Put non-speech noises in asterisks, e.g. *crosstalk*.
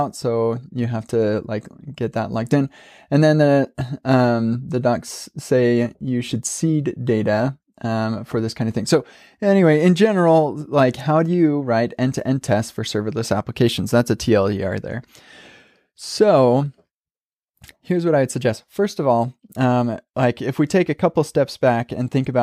out, so you have to like get that logged in. And then the *clears throat* um, the docs say you should seed data um, for this kind of thing. So anyway, in general, like how do you write end to end tests for serverless applications? That's a TLDR there. So here's what I'd suggest. First of all, um, like if we take a couple steps back and think about